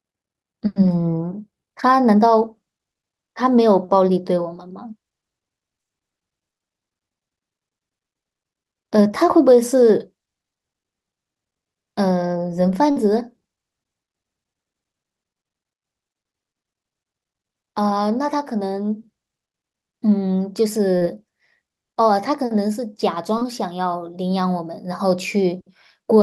嗯，他难道他没有暴力对我们吗？呃，他会不会是呃人贩子啊、那他可能嗯，就是哦，他可能是假装想要领养我们，然后去孤